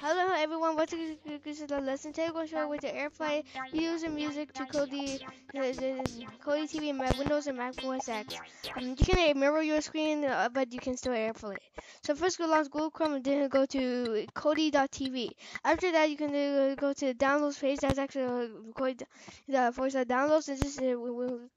Hello everyone, what's up? This is the lesson today. show with the airplay videos and music to Kodi, uh, Kodi uh, uh, TV and my Windows and Mac OS X. Um, you can mirror your screen, uh, but you can still airplay. So first go launch Google Chrome and then go to Kodi.tv. After that, you can go to the downloads page. That's actually uh, Kodi, the force downloads, and just